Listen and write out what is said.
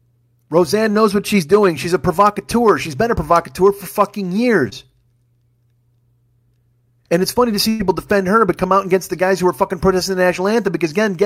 Roseanne knows what she's doing. She's a provocateur. She's been a provocateur for fucking years. And it's funny to see people defend her, but come out against the guys who are fucking protesting the national anthem because, again,